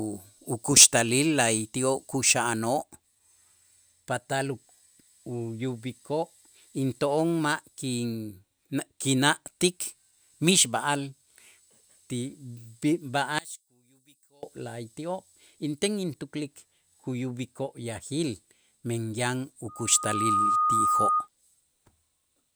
u- ukuxtalil la'ayti'oo' kuxa'anoo' patal u- uyub'ikoo' into'on ma' kinna'-kina'tik mixb'a'al ti b'a'ax kuyub'ikoo' la'ayti'oo' inten intuklik kuyub'ikoo' yajil men yan ukuxtalil ti'ijoo'.